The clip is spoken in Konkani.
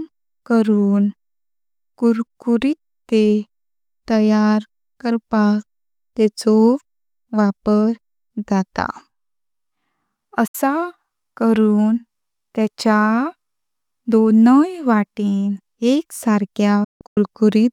करून कूर्कुरित तेह तयार करपाक तेचो वापर जाता। असा करून टेक्या दोनय वाटें एक्सारक्या कूर्कुरित